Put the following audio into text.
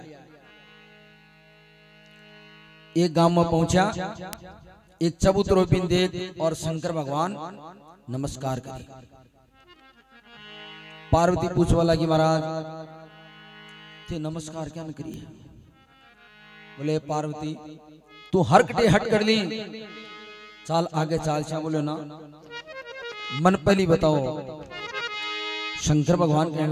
एक गांव में पहुंचा एक चबूतरों पिन और शंकर भगवान नमस्कार करे पार्वती वाला की महाराज थे नमस्कार क्या करिए बोले पार्वती तू हर कटे हट कर ली चाल आगे चाल श्याम बोले ना मन पहली बताओ शंकर भगवान कहने